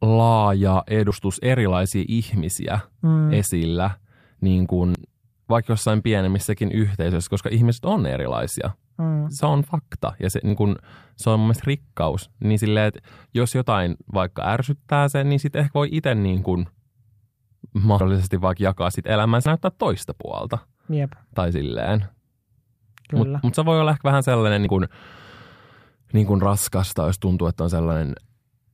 laaja edustus erilaisia ihmisiä mm. esillä, niin kuin vaikka jossain pienemmissäkin yhteisöissä, koska ihmiset on erilaisia. Mm. Se on fakta ja se, niin kun, se on mun mielestä rikkaus. Niin sille että jos jotain vaikka ärsyttää sen, niin sitten ehkä voi itse niin kun, mahdollisesti vaikka jakaa sit elämänsä näyttää toista puolta. Jep. Tai silleen. Mutta mut se voi olla ehkä vähän sellainen niin kun, niin kun raskasta, jos tuntuu, että on sellainen –